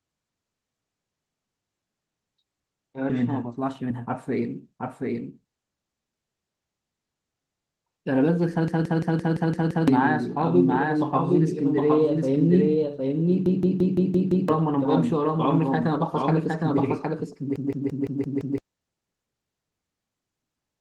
يا منها حرفيا ده انا بنزل خالد معايا اصحابي هم حافظين اسكندريه فاهمني وراهم وانا مغمض فعمري في حياتي انا بحفظ حاجه في اسكندريه